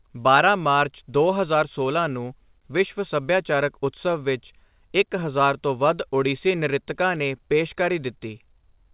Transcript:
ਬਾਰਾਂ ਮਾਰਚ, ਦੋ ਹਜ਼ਾਰ ਸੋਲਾਂ ਨੂੰ ਵਿਸ਼ਵ ਸੱਭਿਆਚਾਰਕ ਉਤਸਵ ਵਿੱਚ ਇੱਕ ਹਜ਼ਾਰ ਤੋਂ ਵੱਧ ਓਡੀਸੀ ਨ੍ਰਿਤਕਾਂ ਨੇ ਪੇਸ਼ਕਾਰੀ ਦਿੱਤੀ।